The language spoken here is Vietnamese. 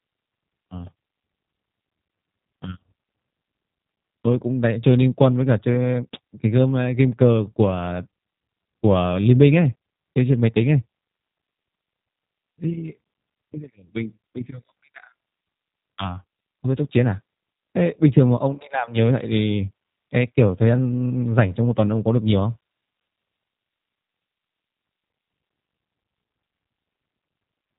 Ờ, ờ. tôi cũng đấy chơi Liên Quân với cả chơi cái game ờ, game cờ của của Liên Minh ấy chơi trên máy tính ấy Thế- thế thì bình bình thường ông đi làm à với tốc chiến à thế bình thường mà ông đi làm nhiều như vậy thì cái kiểu thời gian rảnh trong một tuần ông có được nhiều không